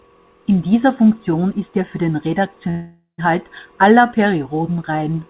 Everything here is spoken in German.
In dieser Funktion ist er für den redaktionellen Inhalt aller Perry-Rhodan-Reihen